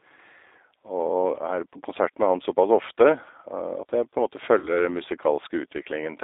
Og er på konsert med han såpass ofte at jeg på en måte følger den musikalske utviklingen